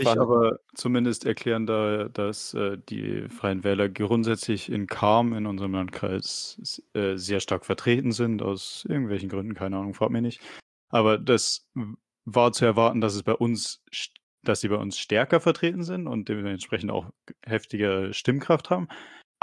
man sich aber zumindest erklären, da, dass äh, die Freien Wähler grundsätzlich in Karm in unserem Landkreis äh, sehr stark vertreten sind, aus irgendwelchen Gründen, keine Ahnung, fragt mir nicht. Aber das war zu erwarten, dass es bei uns, dass sie bei uns stärker vertreten sind und dementsprechend auch heftiger Stimmkraft haben.